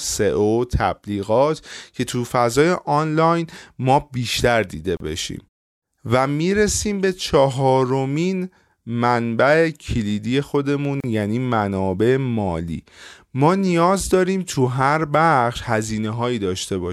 سئو، تبلیغات که تو فضای آنلاین ما بیشتر دیده بشیم و میرسیم به چهارمین منبع کلیدی خودمون یعنی منابع مالی ما نیاز داریم تو هر بخش هزینه هایی داشته